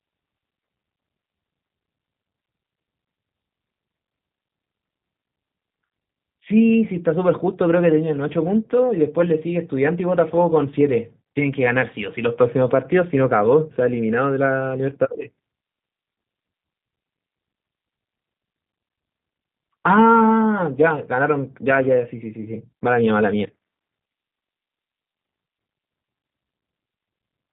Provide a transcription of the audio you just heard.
Sí, sí, está súper justo. Creo que tenían 8 puntos. Y después le sigue Estudiante y Botafogo con siete Tienen que ganar sí o sí los próximos partidos. Si no, cagó. Se ha eliminado de la Libertadores. Ah, ya, ganaron. Ya, ya, ya, sí, sí, sí, sí. Mala mía, mala mía.